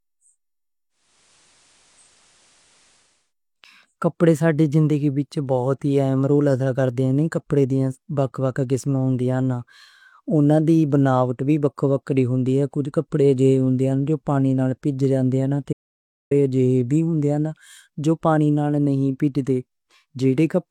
کپڑے ساڈی زندگی وچ بہت اہم رول ادا کردے نیں۔ کپڑیاں دیاں مختلف قسمہ ہوندیاں نیں۔ اُنہاں دی بناوٹ وی مختلف قسم دی ہوندی اے۔ کجھ کپڑے پانی نال پج جاندے نیں۔ جیہڑے